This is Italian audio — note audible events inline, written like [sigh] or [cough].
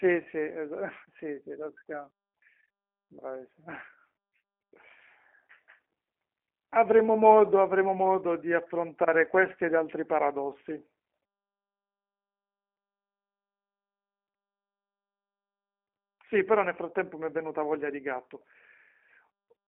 Sì, sì, esa [laughs] sì, sì, Toscana. Bravissima. Avremo modo, avremo modo di affrontare questi ed altri paradossi. Sì, però nel frattempo mi è venuta voglia di gatto.